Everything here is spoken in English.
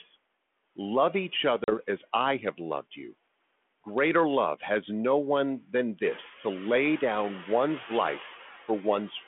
love each other as I have loved you. Greater love has no one than this to lay down one's life for one's